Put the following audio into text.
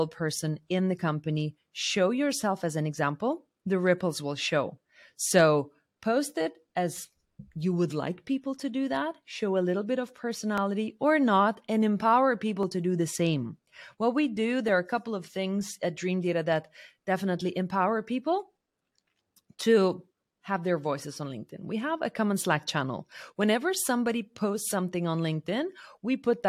person in the company, show yourself as an example, the ripples will show. So, post it as you would like people to do that, show a little bit of personality or not, and empower people to do the same. What we do, there are a couple of things at Dream Data that definitely empower people to have their voices on LinkedIn. We have a common Slack channel. Whenever somebody posts something on LinkedIn, we put